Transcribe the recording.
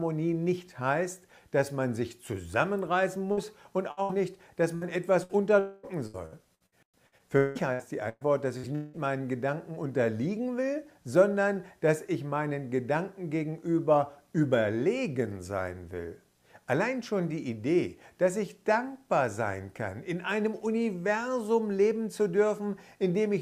Harmonie nicht heißt, dass man sich zusammenreißen muss und auch nicht, dass man etwas unterdrücken soll. Für mich heißt die Antwort, dass ich nicht meinen Gedanken unterliegen will, sondern dass ich meinen Gedanken gegenüber überlegen sein will. Allein schon die Idee, dass ich dankbar sein kann, in einem Universum leben zu dürfen, in dem ich